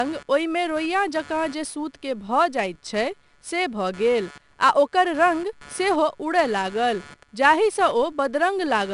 सङ्ग ओहिमे रोइया जकाँ जे सुतकेँ भऽ जाइत छै से भऽ गेल, आ ओकर रङ्ग सेहो उड़य लागल जाहिसँ ओ बदरङ्ग लागय